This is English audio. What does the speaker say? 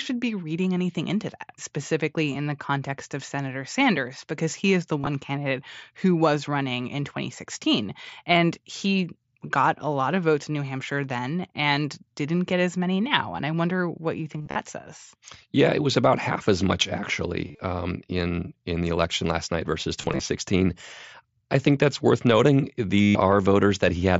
should be reading anything into that, specifically in the context of Senator Sanders, because he is the one candidate who was running in 2016. And he got a lot of votes in New Hampshire then and didn't get as many now. And I wonder what you think that says. Yeah, it was about half as much actually um, in in the election last night versus 2016. I think that's worth noting. These are voters that he had